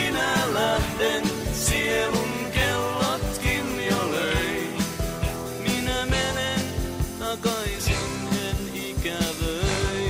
and in Igave.